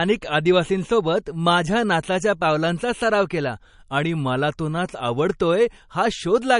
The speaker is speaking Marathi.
स्थानिक आदिवासींसोबत माझ्या नाचाच्या पावलांचा सराव केला आणि मला तो नाच आवडतोय हा शोध